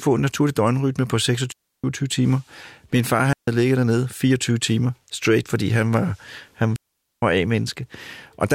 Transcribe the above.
få en naturlig døgnrytme på 26-27 timer. Min far, han havde ligget dernede 24 timer straight, fordi han var, han var A-menneske. Og der